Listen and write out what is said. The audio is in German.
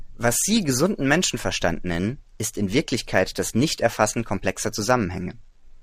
Was Sie gesunden Menschenverstand nennen, ist in Wirklichkeit das Nichterfassen komplexer Zusammenhänge.